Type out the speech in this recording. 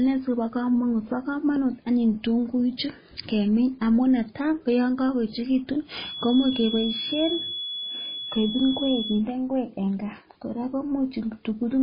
ene sikobo komonut, bokomonut anee tukuchu kemin amun netaa ko yoon ko koechekitun komuch keboishen koik ing''wek kinde ing'wek en kaa, kora koimuch tukuchu